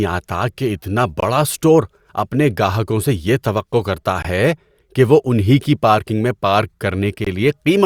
آتا کہ اتنا بڑا اسٹور اپنے گاہکوں سے یہ توقع کرتا ہے کہ وہ ان ہی کی پارکنگ میں پارک کرنے کے لیے قیمت